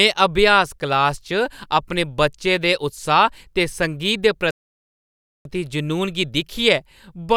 अभ्यास क्लासा च अपने बच्चे दे उत्साह ते संगीत दे प्रति जुनून गी दिक्खियै